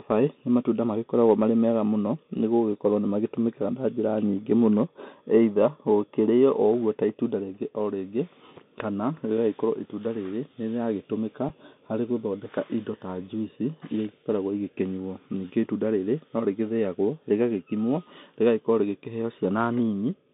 mababaĩ, nĩ matunda magĩkoragwo me mega mũno nĩgũgĩkorwo nĩmatũmĩkaga na njĩra nyingĩ mũno. Either gũkĩrĩo o ũguo ta itunda rĩngĩ o rĩngĩ, kana rĩgagĩkorwo itunda rĩrĩ nĩrĩragĩtũmĩka harĩ gũthondeka indo ta njuici iria igĩkoragwo igĩkĩnywo. Ningĩ itunda rĩrĩ, norĩgĩthĩagwo rĩgagĩkimwo, rĩgagĩkorwo rĩgĩkĩheo ciana nini,